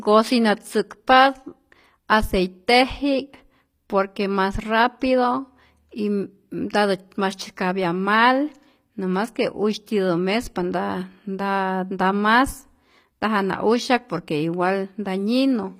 nkosina tzäkpatä aceiteji'k por que mas rapido y y ntatä mas tzyäjkapya mal, na mas que usytyitä mespa, nta nta mas, nta jana'usyak por que igual dañino,